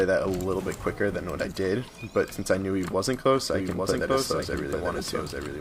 that a little bit quicker than what I did. But since I knew he wasn't close, I can play that as slow as I really wanted to.